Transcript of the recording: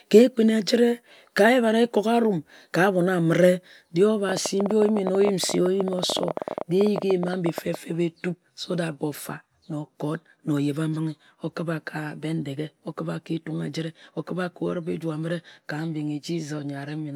ekpin ejet-re, ka ehbat ekork arum, ka ahbon ammere. De-e Obasi mbi oyim wut, oyem nsi oyem oso, de-e eyigi eyim abi feb-feb etob so that bofa, na okot na oyebe-mbing oba ka Bendeghe, ka Etung ejit-re, okeb-ba ka arib-oju amera ka mbing nyi Jesus